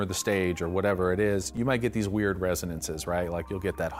or the stage or whatever it is, you might get these weird resonances, right? Like you'll get that